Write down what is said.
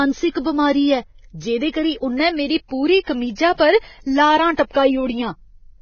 मानसिक बमारी ऐ जेह्‌दे करी उ'न्नै मेरी पूरी कमीजा पर लारां टपकाई ओड़ियां।